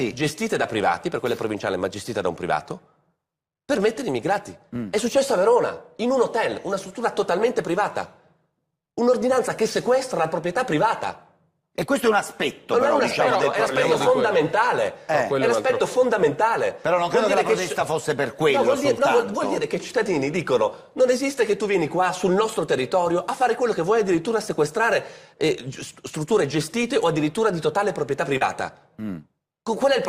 sì. gestite da privati, per quelle provinciali, ma gestite da un privato, per mettere immigrati. Mm. È successo a Verona, in un hotel, una struttura totalmente privata. Un'ordinanza che sequestra la proprietà privata. E questo è un aspetto, non però, un diciamo, aspetto, diciamo, no, è l'aspetto fondamentale. Eh. È l'aspetto fondamentale. Però non credo che la protesta che... fosse per quello. No, vuol, dire, no, vuol dire che i cittadini dicono: non esiste che tu vieni qua sul nostro territorio a fare quello che vuoi, addirittura a sequestrare eh, strutture gestite o addirittura di totale proprietà privata. Mm. Qual è il